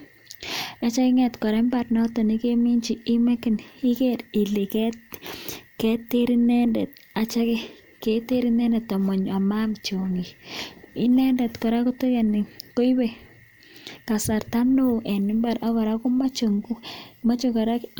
ak kityo ing'et kora mbar noto nekimichi igere ile keter inendet amaam tyong'ik inendet kora koibe kasarta neo en mbar ak kora komoche